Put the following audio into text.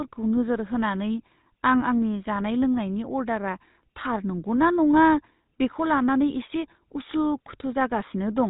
नोजोर होनानै, आं आंनि जानाय लोंनायनि अर्डारआ थार नंगौ ना नङा, बेखौ लानानै एसे उसु खुथु जागासिनो दं।